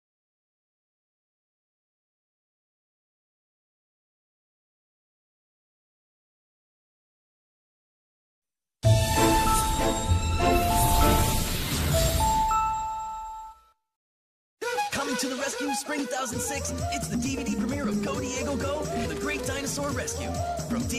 Coming to the rescue, spring 2006. It's the DVD premiere of Go Diego Go and the Great Dinosaur Rescue. From